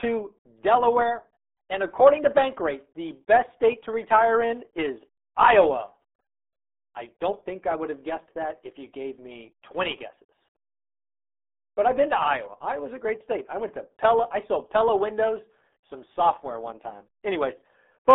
two, Delaware. And according to Bankrate, the best state to retire in is Iowa. I don't think I would have guessed that if you gave me 20 guesses. But I've been to Iowa. Iowa's a great state. I went to Pella. I sold Pella windows, some software one time. Anyways,